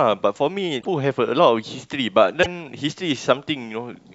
but for me Liverpool has a lot of history but then history is something you know